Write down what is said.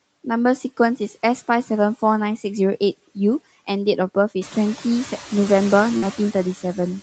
number sequence is S five seven four nine six zero eight U and date of birth is twentieth November nineteen thirty seven